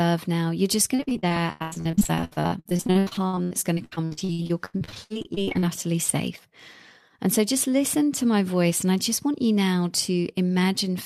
observe now, you're just going to be there as an observer. There's no harm that's going to come to you. You're completely and utterly safe. And so, just listen to my voice. And I just want you now to imagine for